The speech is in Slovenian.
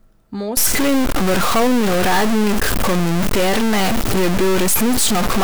Moskvin, vrhovni uradnik kominterne, je bil resnično